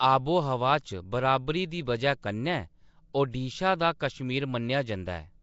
आबो-हवा च बराबरी दी वजह कन्नै ओडिशा दा कश्मीर मन्नेआ जंदा ऐ।